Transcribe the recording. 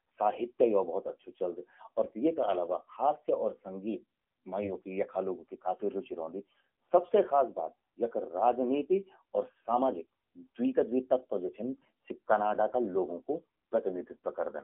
साहित्य यो भौत अच्छु चलद, और येका अलावा हास्य और संगीत मां यूंकि यखा लोगूं कि काफी रुचि रौंदि। सबसे खास बात यख राजनीति और सामाजिक द्वी का द्वी तत्व ज्वो छिन सि कनाडा का लोगूं कू प्रतिनिधित्व करदन।